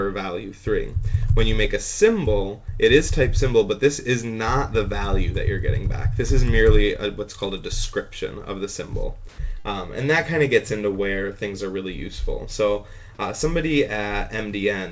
value 3. When you make a symbol, it is type symbol, but this is not the value that you're getting back. This is merely a, what's called a description of the symbol. Um, and that kind of gets into where things are really useful. So uh, somebody at MDN,